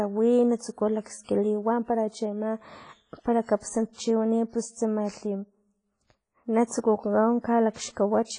wi na tsuku lakskaliwa para che ama para kapsnat para chi wani pus tsamalhi natsukukgo kalakxkawa